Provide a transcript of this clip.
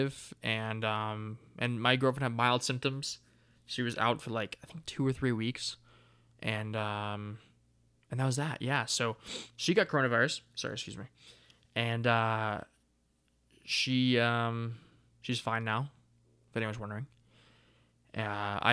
negative, and um, and my girlfriend had mild symptoms. She was out for like I think two or three weeks, and um, and that was that. Yeah, so she got coronavirus. Sorry, excuse me, and uh, she um, she's fine now. If anyone's wondering, uh, I've